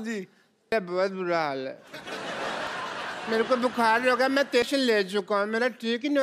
जी मेरा बहुत बुरा हाल है मेरे को बुखार हो गया मैं तेरा इंजेक्शन ले चुका हूँ मेरा ठीक ही नहीं हो